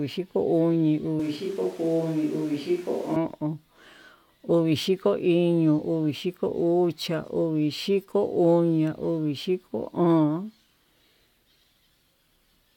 uvixhiko uñi, uxhiko komi, uxhiko o'on, uvixhiko iño, uxhiko uxhiá ovixhiko oñia, uxhiko o'on,